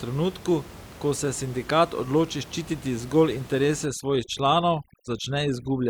trenutku, ko se sindikat odloči ščititi zgolj interese svojih članov, začne izgubljati.